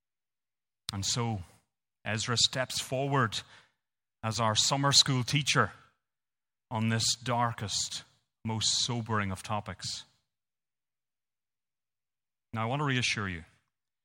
And so Ezra steps forward as our summer school teacher on this darkest, most sobering of topics. Now, I want to reassure you